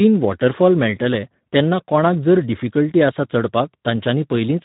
तीन वॉटरफॉल मेळटळे, तेन्ना कोणाक जर डिफिकल्टी आसा चडपाक, तांच्यानी पयलींच